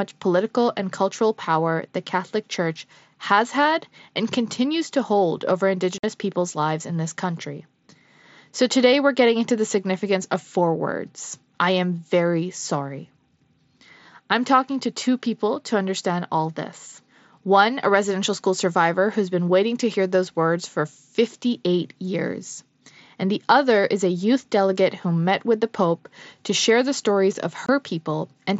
much political and cultural power the Catholic Church has had and continues to hold over Indigenous people's lives in this country. So today we're getting into the significance of four words I am very sorry. I'm talking to two people to understand all this. One, a residential school survivor who's been waiting to hear those words for 58 years. And the other is a youth delegate who met with the Pope to share the stories of her people and